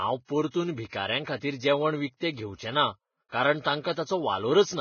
हांव परतून भिकाऱ्यांखातीर जेवण विकतें घेवचेंना कारण तांकां ताचो वालोरच ना.